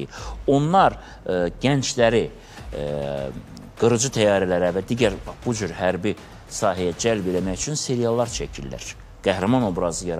Onlar ə, e, gəncləri ə, e, qırıcı təyyarələrə və digər bu cür hərbi sahəyə cəlb eləmək üçün seriallar çəkirlər. Qəhrəman obrazı